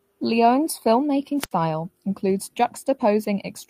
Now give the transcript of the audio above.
Leone's film-making style includes juxtaposing extreme